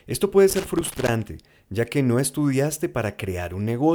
Esto puede ser frustrante, ya que no estudiaste para crear un negocio